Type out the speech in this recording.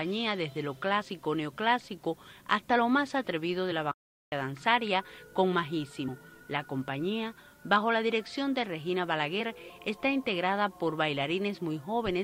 compañía desde lo clásico, neoclásico, hasta lo más atrevido de la danzaria con Majísimo. La compañía, bajo la dirección de Regina Balaguer, está integrada por bailarines muy jóvenes,